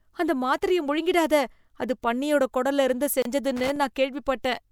அந்த மாத்திரைய முழுங்கிடாத. அது பன்னியோட குடல்ல இருந்து செஞ்சதுன்னு நான் கேள்விப்பட்டேன்.